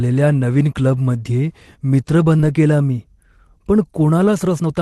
झालेल्या नवीन क्लबमध्ये मित्र बनवण्याचा केला मी, पण कोणालाच रस नव्हता